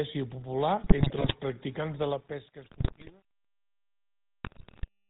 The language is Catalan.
espècie popular entre els practicants de la pesca esportiva i es comercialitza